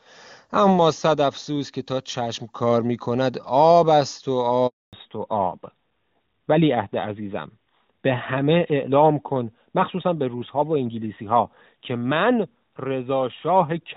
اما صد افسوس که تا چشم کار می کند آب است و آب است و آب ولی عهد عزیزم به همه اعلام کن مخصوصا به روزها و انگلیسی ها که من رضا شاه